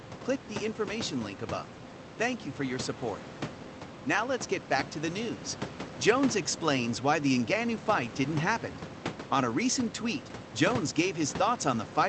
Click the information link above. Thank you for your support. Now let's get back to the news. Jones explains why the Ngannou fight didn't happen. On a recent tweet, Jones gave his thoughts on the fight